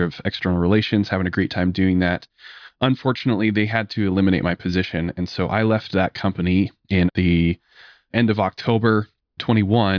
of external relations, having a great time doing that. Unfortunately, they had to eliminate my position. And so I left that company in the end of October 21.